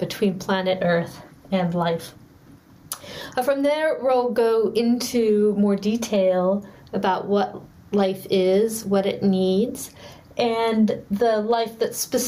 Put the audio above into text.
between planet Earth and life. Uh, from there, we'll go into more detail about what life is, what it needs, and the life that's